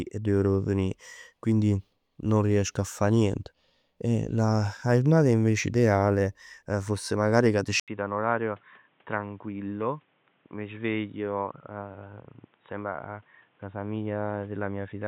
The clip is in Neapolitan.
e doje ore p' venì. Quindi non riesco a fa niente. 'A jurnata invece ideale foss ca t' scit 'a matin 'a n'orario tranquillo. Mi sveglio, semp a casa mia, della mia